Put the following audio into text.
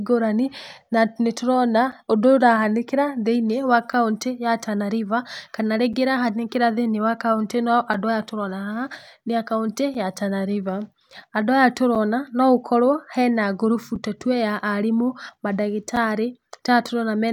ngũrani, na nĩtũrona, ũndũ ũrahanĩkĩra thĩ-inĩ wa kauntĩ ya Tana River, kana rĩngĩ ĩrahanĩkĩra thĩ-inĩ wa kauntĩ ĩno, andũ aya tũrona haha ni a kauntĩ ya Tana River, andũ aya tũrona, noũkorwo hena ngurubu tũtwe ya arimũ, mandagĩtarĩ, taya tũrona